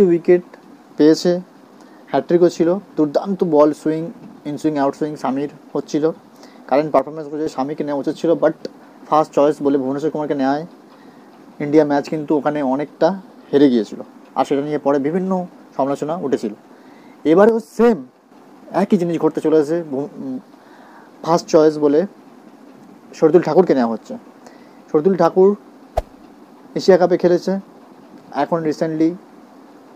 wicket পেয়েছে হ্যাট্রিকও ছিল দুর্দান্ত ball swing in swing out swing স্বামীর হচ্ছিল কারেন্ট পারফরমেন্স করেছে স্বামীকে নেওয়া উচিত ছিল বাট ফার্স্ট চয়েস বলে ভুবনেশ্বর কুমারকে নেয় ইন্ডিয়া ম্যাচ কিন্তু ওখানে অনেকটা হেরে গিয়েছিল আর সেটা নিয়ে পরে বিভিন্ন সমালোচনা উঠেছিল এবারেও সেম একই জিনিস ঘটতে চলেছে ফার্স্ট চয়েস বলে শরদুল ঠাকুরকে নেওয়া হচ্ছে শরদুল ঠাকুর এশিয়া কাপে খেলেছে এখন রিসেন্টলি